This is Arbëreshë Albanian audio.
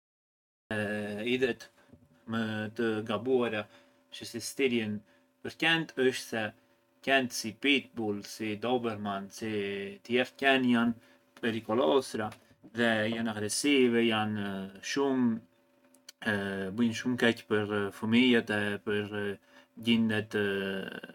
te idhet më të gabuara çë sistirjën për qent është se qenë si i pitbull, i dobermann, si tjerë qenë janë perikolosëra dhe janë aghressivë janë shumë bujën shumë keq për fumijat e për gjindet